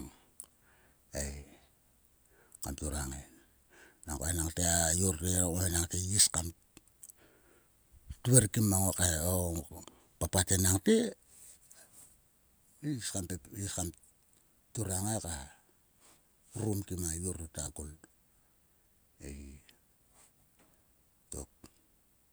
ei. Kam turang en. nangko enang a yor to ya vokom yi is kam tver kim mo kain o papat enang te. Yiis yi is kam turang he ka rum kim a yor to ta kol ei tok.